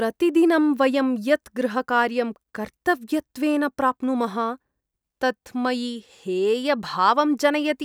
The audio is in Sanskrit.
प्रतिदिनं वयं यत् गृहकार्यं कर्तव्यत्वेन प्राप्नुमः तत् मयि हेयभावं जनयति।